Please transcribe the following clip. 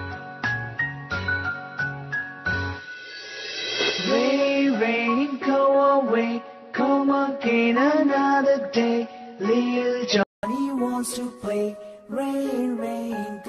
another day. Little Johnny wants to play. Rain, rain,